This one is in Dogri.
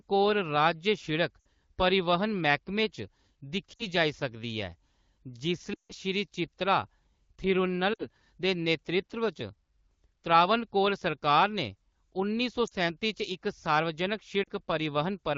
राज्य शिड़क परिवहन मैह्‌‌‌कमे च दिक्खी जाई सकदी ऐ, जिसलै श्री चित्रा थिरुन्नल दे नेतृत्व च त्रावणकोर सरकार ने उन्नी सौ सैंती च इक सार्वजनक सिड़क परिवहन